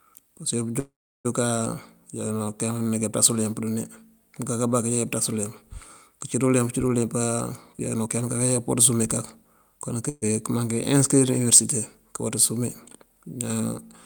Ucí mënjúk áa këjá keeyin mayá pëţas uleemp dune mënká kabak këjá iyá pëţas uleemp. Këcí ţí uleemp këcí ţí uleemp áa këjá no keeyin mankaka yá pëwatës umee kak. Këmaŋ kayá ensëkërir dí iniverësite këwatës umee. Ñaan